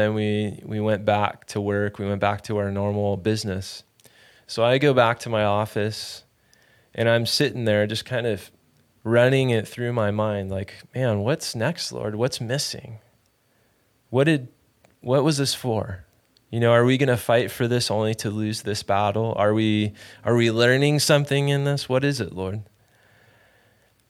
then we, we went back to work. We went back to our normal business. So I go back to my office and I'm sitting there just kind of running it through my mind like, man, what's next, Lord? What's missing? What did what was this for? You know, are we going to fight for this only to lose this battle? Are we are we learning something in this? What is it, Lord?